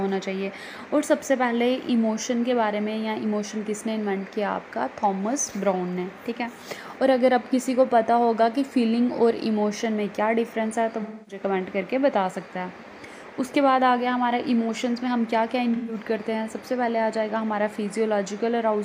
होना चाहिए और सबसे पहले इमोशन के बारे में या इमोशन किसने इन्वेंट किया आपका थॉमस ब्राउन ने ठीक है और अगर आप किसी को पता होगा कि फीलिंग और इमोशन में क्या डिफरेंस है तो कमेंट करके बता सकता है उसके बाद आ गया हमारा इमोशंस में हम क्या क्या इंक्लूड करते हैं सबसे पहले आ जाएगा हमारा फिजियोलॉजिकल अराउज़ल